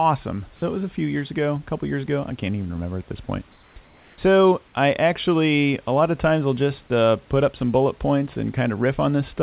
awesome. So it was a few years ago, a couple years ago. I can't even remember at this point. So I actually a lot of times I'll just uh, put up some bullet points and kind of riff on this